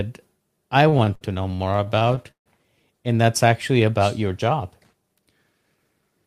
that I want to know more about, and that's actually about your job.